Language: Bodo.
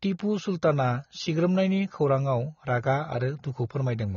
टीपु सुल्ताना सिग्रोमनायनि खौराङाव रागा आरो दुखु फोरमायदोंमोन।